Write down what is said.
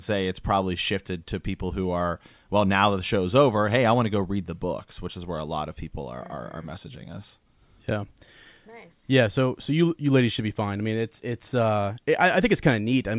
say it's probably shifted to people who are, well, now that the show's over, hey, I want to go read the books, which is where a lot of people are, are, are messaging us. Yeah. Yeah, so so you you ladies should be fine. I mean, it's it's uh, I, I think it's kind of neat. I